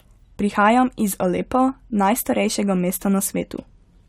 Prihajam iz Alepa, najstarejšega mesta na svetu.